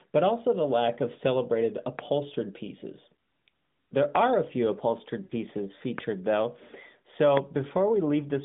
but also the lack of celebrated upholstered pieces. There are a few upholstered pieces featured though, so before we leave this